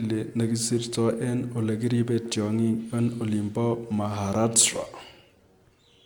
nekisirto eng ole kiripee tiongik olimbo Maharashtra